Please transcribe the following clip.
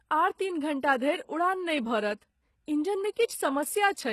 आर तीन घण्टा धरि उड़ान नहि भरत। इंजनमे किछु समस्या